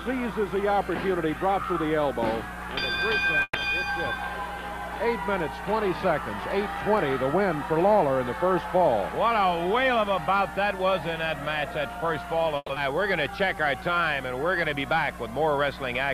seizes the opportunity, drops with the elbow. And the three count, it's it. Eight minutes, 20 seconds, eight twenty. the win for Lawler in the first fall. What a whale of a bout that was in that match, that first fall that. We're going to check our time, and we're going to be back with more wrestling